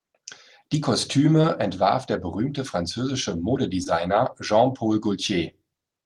Die Kostüme entwarf der berühmte französische Modedesigner Jean-Paul Gaultier.